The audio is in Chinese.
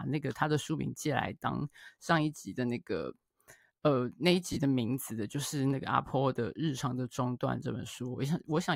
那个他的书名借来当上一集的那个。呃，那一集的名字的就是那个阿婆的日常的中断这本书，我想我想